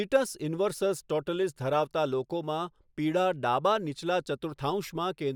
sitz inversus totalis ધરાવતા લોકોમાં પીડા ડાબા નીચલા ચતુર્થાંશમાં